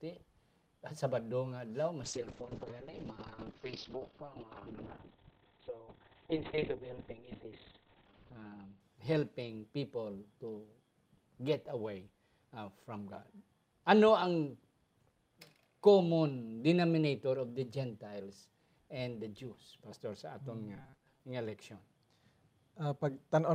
ti ah, sa nga adlaw ma cellphone pa gani ma Facebook pa ma ano na So, instead of helping, it is uh, helping people to get away uh, from God. Ano ang common denominator of the Gentiles and the Jews, Pastor, sa aton nga, hmm. uh, nga leksyon? Uh, pag tanaw